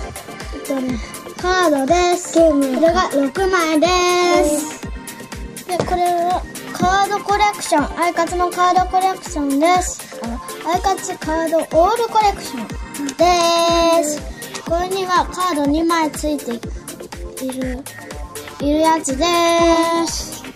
っとね、カードですゲームこれが6枚ですでこれはカードコレクションアイカツのカードコレクションですアイカツカードオールコレクションです、これにはカード2枚ついているいるやつです